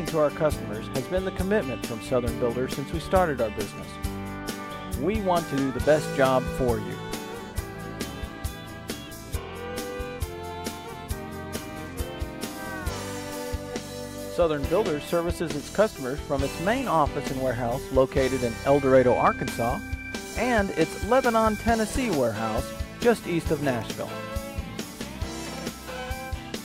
to our customers has been the commitment from Southern Builder since we started our business. We want to do the best job for you. Southern Builder services its customers from its main office and warehouse located in El Dorado, Arkansas, and its Lebanon, Tennessee warehouse just east of Nashville.